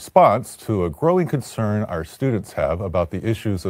response to a growing concern our students have about the issues